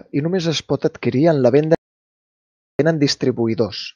i només es pot adquirir en la venda tenen distribuïdors.